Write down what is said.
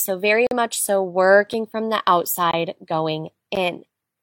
So, very much so, working from the outside, going in